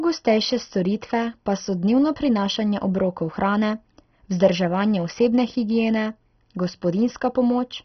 Najpogostejše storitve pa so dnevno prinašanje obrokov hrane, vzdrževanje osebne higiene, gospodinjska pomoč,